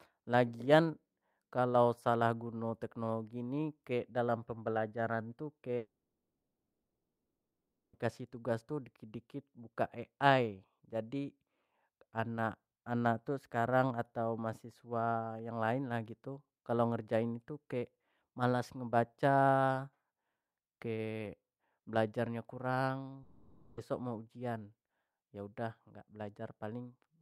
Lagian kalau salah guno teknologi ini ke dalam pembelajaran tuh ke dikasih tugas tuh dikit- dikit buka ai jadi anak- anak tuh sekarang atau mahasiswa yang lain lagi tuh kalau ngerjain itu kek malas membaca oke belajarnya kurang besok mau ujian ya udah nggak belajar paling